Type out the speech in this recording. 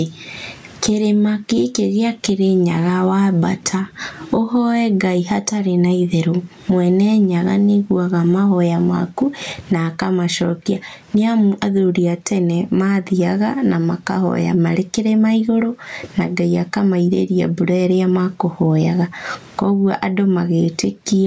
kĩrĩma gĩkĩ gĩa Kĩrĩnyaga wambata, ũhoye Ngai hatarĩ na itherũ, Mwene Nyaga nĩ aiguaga mahoya maku, na akamacokia. Nĩamu athuuri a tene, maathiaga na makahoya marĩ kĩrĩma igũrũ, na Ngai akamairĩria mbura ĩrĩa makũhoyaga. Kũguo andũ magĩtĩkia